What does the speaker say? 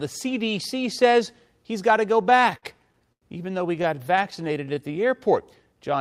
the CDC says he's got to go back, even though he got vaccinated at the airport. John